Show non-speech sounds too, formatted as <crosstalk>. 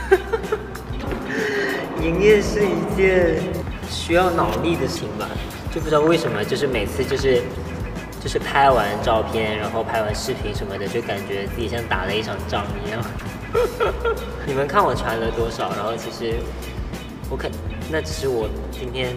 <laughs> 营业是一件需要脑力的事情吧。就不知道为什么，就是每次就是，就是拍完照片，然后拍完视频什么的，就感觉自己像打了一场仗一样。<laughs> 你们看我传了多少，然后其实我可那只是我今天